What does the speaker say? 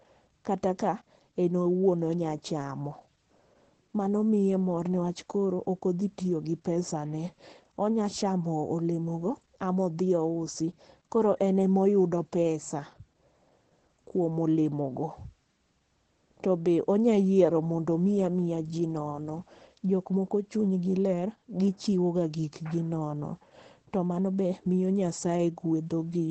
kata ka en owuon onyalo chamo. Mano miye mor newach koro ok ochi tiyo gi pesane. Onyalo chamo olemo go, ama odhi ousi. Koro en ema oyudo pesa kuom olemo go. To be onya yiero mondo omi amiya ji nono. Jok moko chuny gi ler, gichiwoga gik gi nono. To mano be miyo Nyasaye gwedhogi.